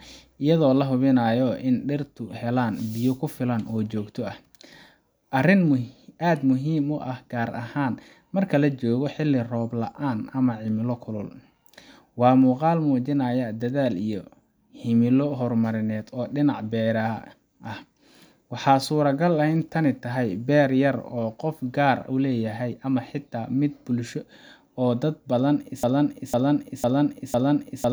gaar ahaan marka lagu jiro roob laan, waxaa suura gal inaay tahay Hal qof inuu leyahay,